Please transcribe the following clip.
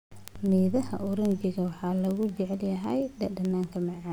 Midhaha oranji waxaa lagu jecel yahay dhadhanka macaan.